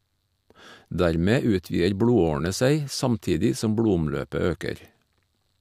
Dermed utvider blodårene seg, samtidig som blodomløpet øker.